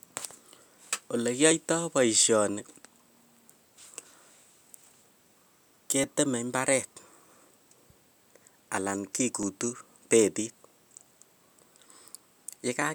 Olekiyoito boishoni keteme imbaret alaan kikutu betit,